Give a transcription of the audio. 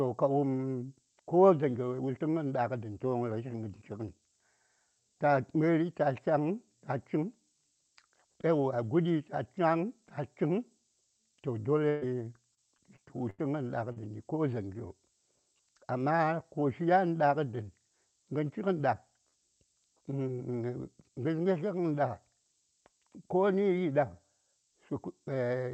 toh ko dzaŋyo wutluŋgən ɗagə dən toh nə rashi gən gə chigən, məri ta tlyaŋ ta chiŋ yauwa guɗi tah cha:ŋ ta chi:ŋ toh dole ne tə yi tu wutləŋgən ɗagə dəni ko dzaŋyo amma koshi yan ɗagə dən gən chigən ɗa gən gə tlyagən ɗa koni yi ɗa